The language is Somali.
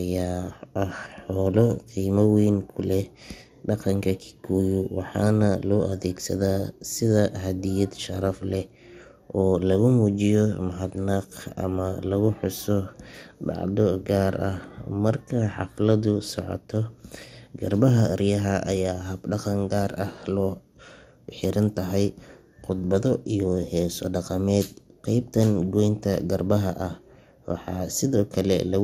ayaa ah xoolo qiimo weyn ku leh dhaqanka Kikuyu, waxaana loo adeegsadaa sida hadiyad sharaf leh oo lagu muujiyo mahadnaq ama lagu xuso dhacdo gaar ah. Marka xafladdu socoto, garbaha riyaha ayaa la jarayaa si tartiib ah, iyadoo la raacayo hab-dhaqan gaar ah oo ay ku xiran tahay khudbado iyo heeso dhaqameed. Qaybtan goynta garbaha ah waxaa sidoo kale lagu